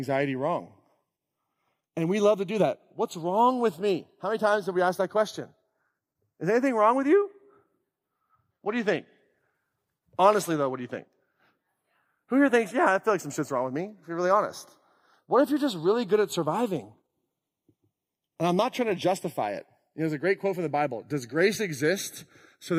anxiety wrong. And we love to do that. What's wrong with me? How many times have we asked that question? Is anything wrong with you? What do you think? Honestly, though, what do you think? Who here thinks, yeah, I feel like some shit's wrong with me, if you're really honest? What if you're just really good at surviving? And I'm not trying to justify it. You know, there's a great quote from the Bible Does grace exist so